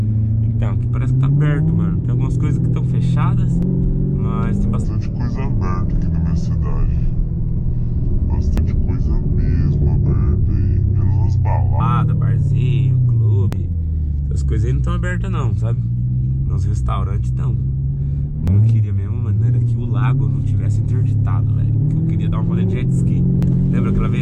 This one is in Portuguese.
Então, aqui parece que tá aberto, mano. Tem algumas coisas que estão fechadas, mas tem bastante coisa aberta aqui na minha cidade. Bastante coisa mesmo aberta aí. Menos as baladas, barzinho, clube. Essas coisas aí não estão abertas não, sabe? Nos restaurantes estão. Agora eu queria mesmo, mano, era que o lago não tivesse interditado, velho. Que eu queria dar uma rolê de jet ski